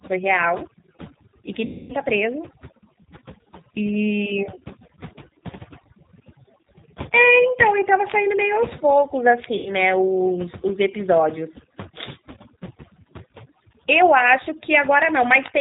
foi real e que tá preso. E Então, e tava saindo meio aos poucos, assim, né, os, os episódios. Eu acho que agora não, mas tem